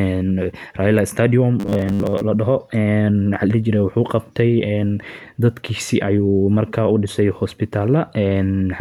ee ladaho raila stadium.ee marka daadkisa ayuu udisay hospitalo